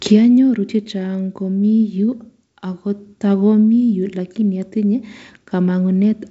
Kianyoru chechaang komi yu ako tago mi yu lakini atinye kamang'unet